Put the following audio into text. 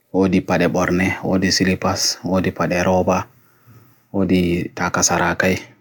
Odi pade borne, odi silpas, odi pade roba, odi takasarakay.